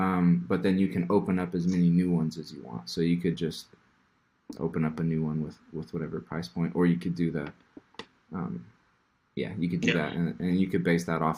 um, but then you can open up as many new ones as you want. So you could just open up a new one with, with whatever price point, or you could do the, um, yeah, you could do yeah. that. And, and you could base that off